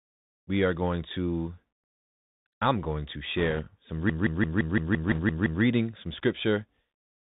we are going to I'm going to share some reading, some scripture.